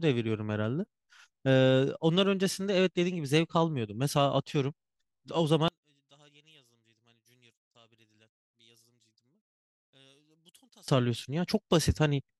deviriyorum herhalde. Ee, onlar öncesinde evet dediğin gibi zevk almıyordum. Mesela atıyorum o zaman e, daha yeni yazılımcıydım. Hani junior tabir edilen bir yazılımcıydım Ee, buton tasarlıyorsun ya. Çok basit hani